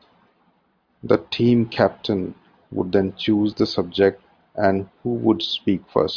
The team captain would then choose the subject and who would speak first.